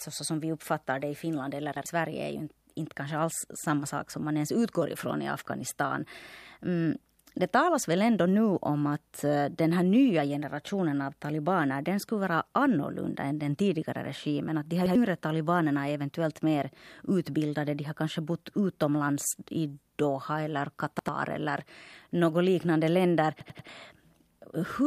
så, så som vi uppfattar det i Finland eller i Sverige är ju inte, inte kanske alls samma sak som man ens utgår ifrån i Afghanistan. Mm, det talas väl ändå nu om att eh, den här nya generationen av talibaner den skulle vara annorlunda än den tidigare regimen. Att de här yngre talibanerna är eventuellt mer utbildade. De har kanske bott utomlands i Doha eller Qatar eller något liknande länder. Hur